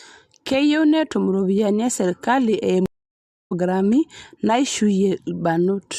Keyieu netum ropiyiani e sirkali eimu programi naishuyie ilbarnot